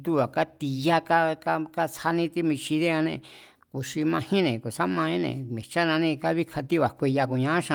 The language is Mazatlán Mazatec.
tu̱ba̱, katiyá ka tsjáde tímichideanée̱, ku̱ xi majínne̱ ku̱ sá majínne̱, mi̱e̱jchánanée̱ kábíkja tíba̱ jkueya ku̱nia kaxannu̱